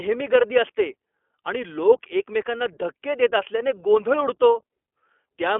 नेहमी गर्दी असते आणि लोक एकमेकांना धक्के देत असल्याने गोंधळ उडतो, त्यामुळे